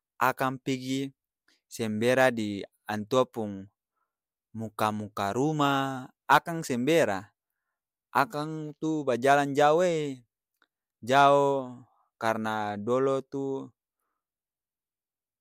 akang pigi seng bera di antua pung muka-muka rumah, akang seng bera. Akang tu bajalang jao e, jao karna dolo tu,